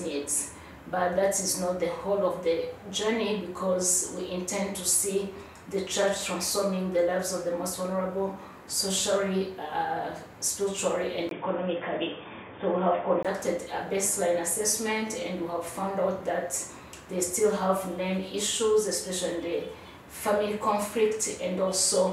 needs but that is not the whole of the journey because we intend to see the church transforming the lives of the most vulnerable socially, uh, spiritually, and economically. So we have conducted a baseline assessment and we have found out that they still have many issues, especially family conflict and also